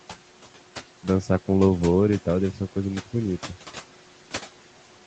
Dançar com louvor e tal deve ser uma coisa muito bonita.